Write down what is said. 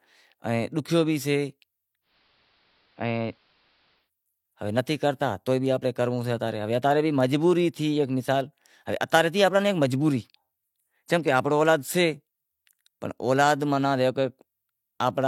ائیں ڈوکھیو بھی سے، نتھی کرتا تو بھی کرنڑو سے، اتارے مجبوری سے چمکہ آنپڑو اولاد سے اولاد ماناں آنپڑے